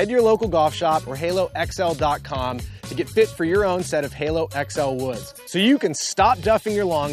to your local golf shop or haloxl.com to get fit for your own set of Halo XL woods so you can stop duffing your long